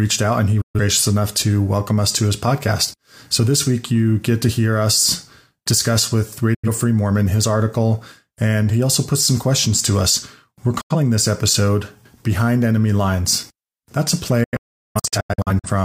reached out, and he was gracious enough to welcome us to his podcast. So this week, you get to hear us discuss with Radio Free Mormon his article, and he also puts some questions to us. We're calling this episode Behind Enemy Lines. That's a play on his tagline from